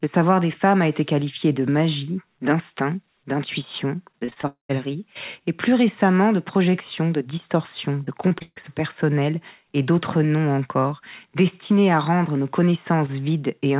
le savoir des femmes a été qualifié de magie, d'instinct, d'intuition, de sorcellerie, et plus récemment de projections, de distorsion, de complexes personnels et d'autres noms encore, destinés à rendre nos connaissances vides et